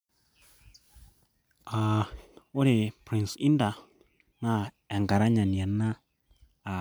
uh, ore prince indah naa enkaranyani ena uh,